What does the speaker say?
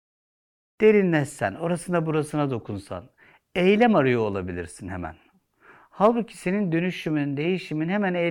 Derinleşsen, orasına burasına dokunsan. Eylem arıyor olabilirsin hemen. Halbuki senin dönüşümün, değişimin hemen